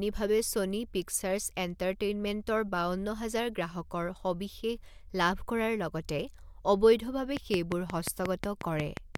বেআইনীভাৱে Sony Pictures এণ্টাৰটেইনমেণ্টৰ বাৱন্ন হাজাৰ গ্ৰাহকৰ সবিশেষ লাভ কৰাৰ লগতে অবৈধভাৱে সেইবোৰ হস্তগত কৰে।